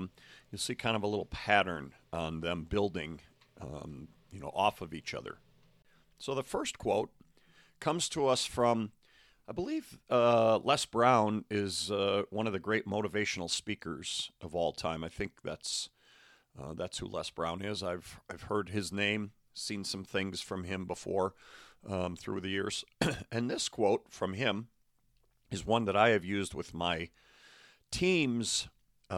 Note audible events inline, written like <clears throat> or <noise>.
You'll see kind of a little pattern on them building, um, you know, off of each other. So the first quote comes to us from, I believe, uh, Les Brown is uh, one of the great motivational speakers of all time. I think that's uh, that's who Les Brown is. I've I've heard his name seen some things from him before um, through the years. <clears throat> and this quote from him is one that I have used with my teams